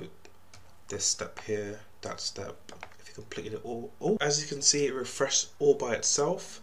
this step here, that step, if you completed it all. oh, As you can see, it refreshed all by itself